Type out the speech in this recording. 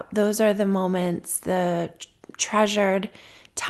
Those are the moments, the treasured